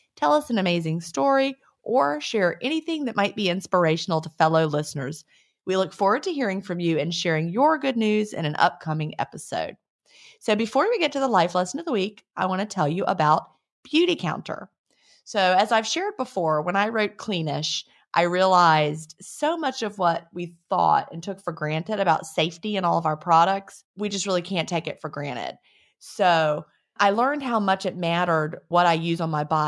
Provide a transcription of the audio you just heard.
Tell us an amazing story or share anything that might be inspirational to fellow listeners. We look forward to hearing from you and sharing your good news in an upcoming episode. So, before we get to the life lesson of the week, I want to tell you about Beautycounter. So, as I've shared before, when I wrote Cleanish, I realized so much of what we thought and took for granted about safety in all of our products, we just really can't take it for granted. So, I learned how much it mattered what I use on my body.